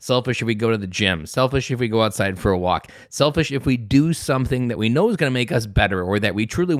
Selfish if we go to the gym, selfish if we go outside for a walk, selfish if we do something that we know is going to make us better or that we truly